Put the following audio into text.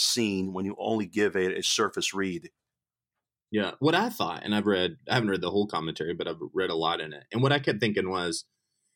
seen when you only give a, a surface read. Yeah, what I thought, and I've read, I haven't read the whole commentary, but I've read a lot in it. And what I kept thinking was